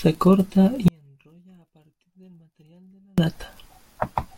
se corta y lata.